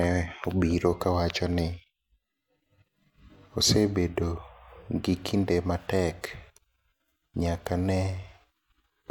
neobiro kawachoni osebedo gi kinde matek nyakane